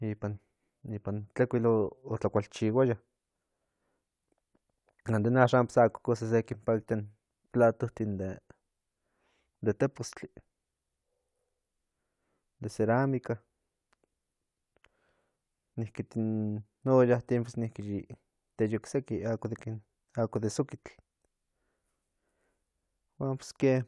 ipan tlekuil o tlakulchihuaya huan den axan ako cosa kin paktia in platotin de tepostli de cerámica niki in ollatin niki de yi okseki ako de zokitl huan ke